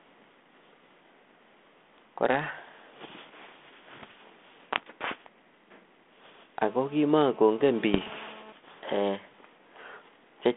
kora ago kimakongen biik